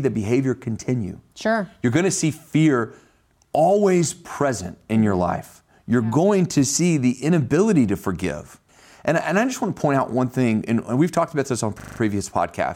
the behavior continue. Sure. You're going to see fear always present in your life. You're yeah. going to see the inability to forgive. And, and I just want to point out one thing, and, we've talked about this on previous podcasts,